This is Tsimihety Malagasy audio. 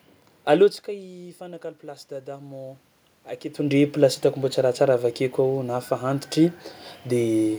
Alô tsika ifanakalo plasy dada mô, aketo ndre plasy hitako mbô tsaratsara avy ake koa anà efa antitry de